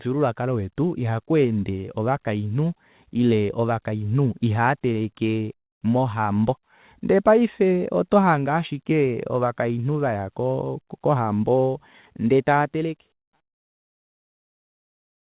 pamufyuululwakalo wetu ihaku ende ovakainhu ile ovakainhu ihaateleke mohambo ndee paife otohange ashike ovakainhu vaya ko kohambo ndee taateleke aaye mohambo ee ihamu